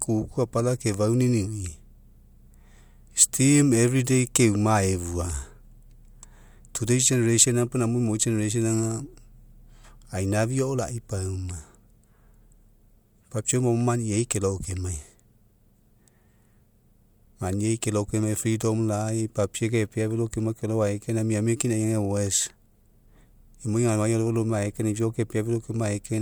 kuku apala kefauniniui. Steam everyday keuma aefua today's generation aga pau namo isa imoi generation aga ainafii ao lai pauma, papiau maoai maniai kelao kemai. Maniai kelao kemai freedom lai papie kepea felo keoma kelao aekaina, miamia kinai aga o'oae imoi ifiao kepea felo keoma aekaina